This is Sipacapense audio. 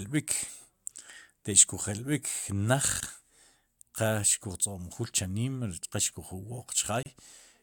taq xkujelb'ik naj qa xkuj tzoq'mjuul chanimm, rech qa xkujo'wo'q chjaay